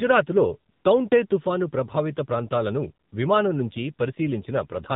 గుజరాత్లో తౌఁటే తుపాను ప్రభావిత ప్రాంతాలను విమానం నుంచి పరిశీలించిన ప్రధాన